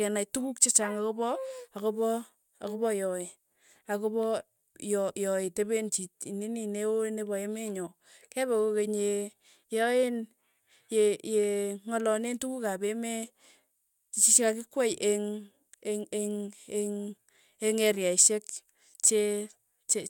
kenai tukuk chechang ako pa akopa akopa yoe, akopa yo- yoe tepeen chich nini neoo nepo emenyo, kepe kokeny ye yaen ye- ye ng'alalen tukuk ap emee chekakikwei eng' eng' eng' eng' eng' eriaishek che- che-